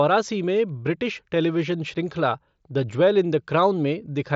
चौरासी में British television श्रृंखला the jewel in the crown में दिखाई